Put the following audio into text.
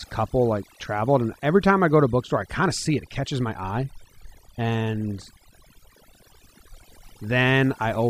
couple like traveled and every time I go to a bookstore, I kind of see it. It catches my eye. And then I